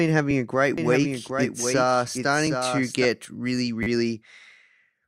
been having a great week. It's uh, starting to get really, really